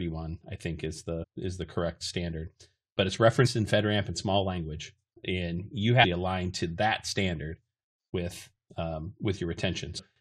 one. I think is the is the correct standard, but it's referenced in FedRAMP in small language, and you have align to that standard with um, with your retention.